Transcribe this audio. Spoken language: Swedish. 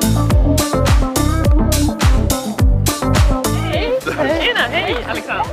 Hej! Alexandra.